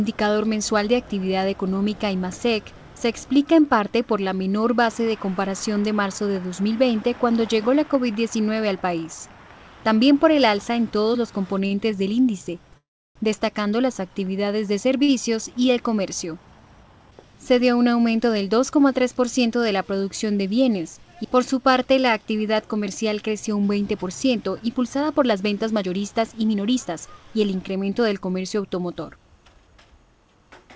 indicador mensual de actividad económica IMASEC se explica en parte por la menor base de comparación de marzo de 2020 cuando llegó la COVID-19 al país. También por el alza en todos los componentes del índice, destacando las actividades de servicios y el comercio se dio un aumento del 2,3% de la producción de bienes, y por su parte la actividad comercial creció un 20%, impulsada por las ventas mayoristas y minoristas y el incremento del comercio automotor.